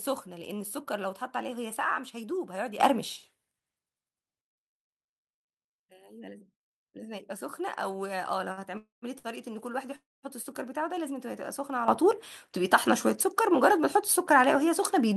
سخنه لان السكر لو اتحط عليها وهي ساقعه مش هيدوب هيقعد يقرمش ايوه لازم لازم يبقى سخنه او اه لو هتعملي طريقه ان كل واحد يحط السكر بتاعه ده لازم تبقى تبقى سخنه على طول تبقي طحنه شويه سكر مجرد ما تحطي السكر عليها وهي سخنه بيدوب فيها اصلا